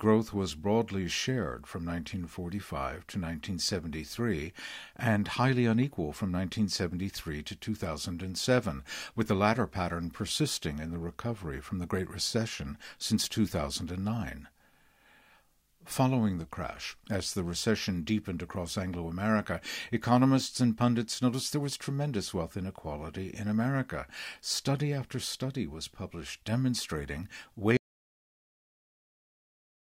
growth was broadly shared from 1945 to 1973 and highly unequal from 1973 to 2007, with the latter pattern persisting in the recovery from the Great Recession since 2009. Following the crash, as the recession deepened across Anglo America, economists and pundits noticed there was tremendous wealth inequality in America. Study after study was published demonstrating wage Americans